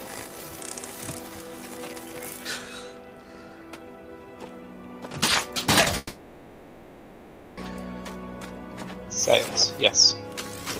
Sails, yes.